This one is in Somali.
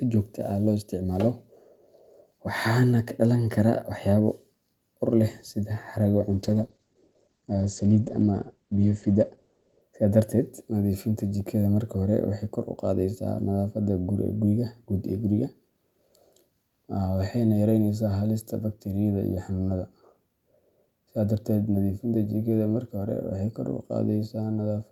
si joogto ah loo isticmaalo, waxaana ka dhalan kara waxyaabo ur leh sida haraaga cuntada, saliid, ama biyo fida. Sidaa darteed, nadiifinta jikada marka hore waxay kor u qaadaysaa nadaafadda guud ee guriga, waxayna yareynaysaa halista bakteeriyada iyo xanuunada. Marka aad